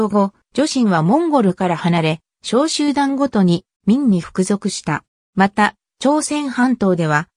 後、女神はモンゴルから離れ、小集団ごとに民に服属した。また、朝鮮半島では、